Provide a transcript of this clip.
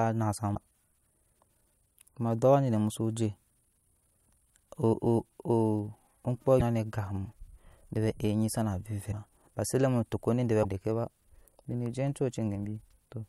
na samba kuma duk je ne musu jee o okpɔk eme egap mu de vɛɛ oŋyinɛ sama vep evep ba ba se lale mu no teke onet veɛ edeke nɛ ba bi ne je ecɔɔci gebi to